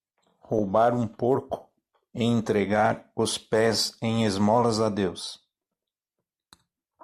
Roubar um porco? e entregar os pés em esmolas a Deus.